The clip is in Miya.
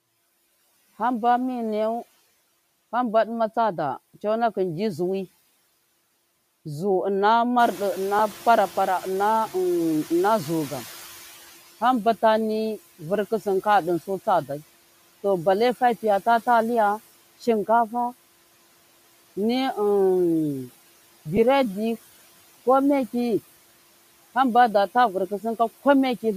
Hamba mi nayau hamba ɗɨma tsada conakɨn ji zuwɨ, zu ɨna marɗɨ ɨna para para na ɨna zugam hambata ni vɨrkɨsɨn ka a ɗɨn su tsadai to balle fa piyata taliya shinkɨsɨ fa ni burodɨ kome kiyi hamba da ta vɨrkhusim ka kome ki